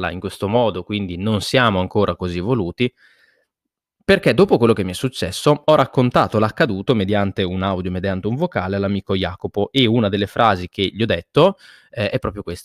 in questo modo, quindi non siamo ancora così voluti, perché dopo quello che mi è successo ho raccontato l'accaduto mediante un audio, mediante un vocale all'amico Jacopo e una delle frasi che gli ho detto eh, è proprio questa,